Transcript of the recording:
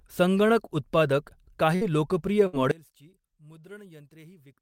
संगणक उत्पादक काही लोकप्रिय मॉडेल्सची मुद्रणयंत्रेही विकतात.